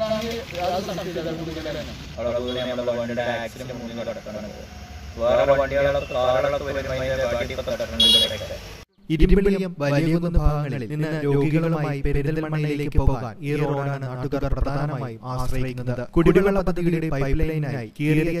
ആളുകളാണ് യാതൊരു സംശയമില്ല അവർ കുടുങ്ങൽ തന്നെ അവിടെ പോകുന്ന നമ്മുടെ വണ്ടിയുടെ ആക്സിഡൻറ്റ് മുറിഞ്ഞ് കിടക്കാണ് ഇപ്പോൾ വേറെ വണ്ടികളൊക്കെ കാറുകളൊക്കെ വരുമ്പോൾ അതിൻ്റെ വടിയൊക്കെ തട്ടുന്നുണ്ട് ഇവിടെയൊക്കെ ഇരുമ്പിളിയം വലിയകുന്ന് ഭാഗങ്ങളിൽ നിന്ന് രോഗികളുമായി പെരിന്തൽമണ്ണയിലേക്ക് പോകാൻ ഈ റോഡാണ് നാട്ടുകാർ പ്രധാനമായും ആശ്രയിക്കുന്നത് കുടിവെള്ള പദ്ധതിയുടെ പൈപ്പ് ലൈനിനായി കീറിയ